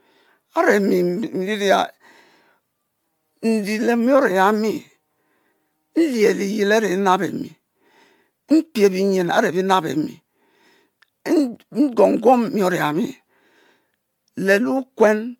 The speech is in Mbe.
a're mi nririya, nri le miou ehami nlie liyel a're inabemi, mpie binyen a're inab emi nnguoguom mion ehami le lokuen,